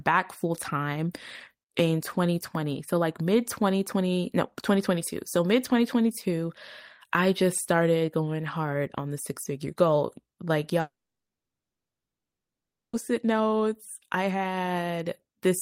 back full time in 2020. So like mid 2020, no, 2022. So mid 2022, I just started going hard on the six figure goal. Like post-it notes. I had this